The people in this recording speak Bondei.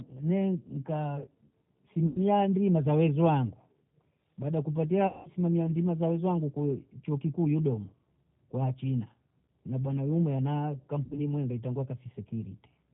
minkaa simamya ndima za wezi wangu baada kupotea kusimamia ndima za wezi wangu ku chou kikuu yudomu kwa wachina na bwana yumwe ana kampuni mwega itangwa kasispiriti,